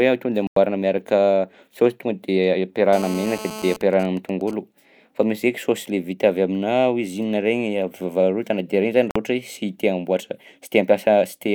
hoe tonga de amborina miaraka saosy tonga de a- ampiarahana menaka de ampiaraha am'tongolo fa misy eky saosy le vita aminà ozinina regny v- varotana de regny zany raha ohatra hoe sy te hamboatra sy te hampiasa sy te